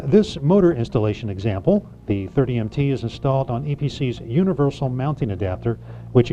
this motor installation example, the 30MT is installed on EPC's universal mounting adapter, which